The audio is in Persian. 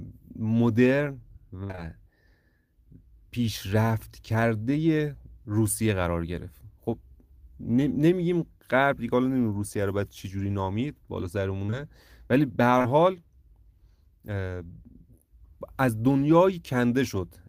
مدرن و پیشرفت کرده روسیه قرار گرفت نمیگیم غرب دیگه حالا نمیگیم روسیه رو باید چجوری نامید بالا سرمونه ولی به هر از دنیای کنده شد